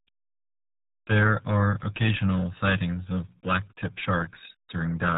There are occasional sightings of black tip sharks during